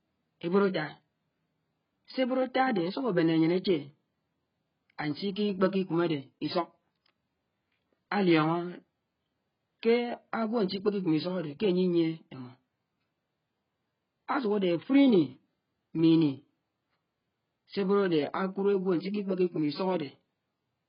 ébòd átá, sé ébòd átá ádé ásùk ábéné ányén áché ánsiki kpeke ikùm ádé isók, áliónó ké ágwò ánsí kpéké íkùn ísok adé ké anyé iyíé émó, ásùk ádé áfùd íní mí íní sé ébòd ádé ákùd ágwò nsiki kpéké ikùm isók ádé